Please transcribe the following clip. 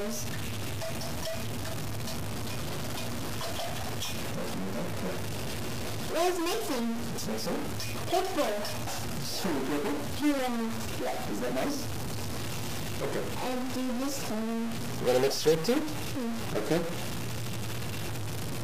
Help you with that? Yeah. What is mixing? It's mixing? Purple. It's turning purple? Yeah. Look. Is that nice? Okay. And do this color. You want to mix red too? Yeah. Okay.